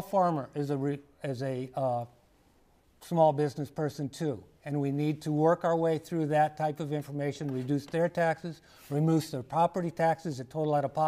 farmer is a, re, is a uh, small business person too and we need to work our way through that type of information, reduce their taxes, remove their property taxes, the total out of